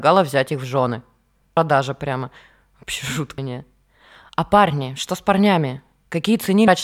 взять их в жены. Распродажа прямо – Вообще жуткое унижение. А парни? Что с парнями? Какие ценились брачном